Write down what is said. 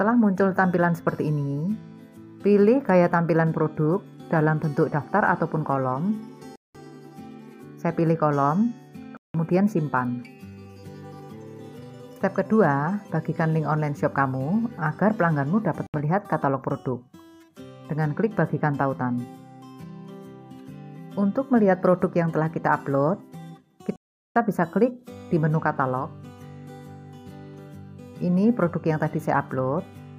setelah muncul tampilan seperti ini, pilih gaya tampilan produk dalam bentuk daftar ataupun kolom. Saya pilih kolom, kemudian simpan. Step kedua, bagikan link online shop kamu agar pelangganmu dapat melihat katalog produk dengan klik bagikan tautan. Untuk melihat produk yang telah kita upload, kita bisa klik di menu katalog. Ini produk yang tadi saya upload,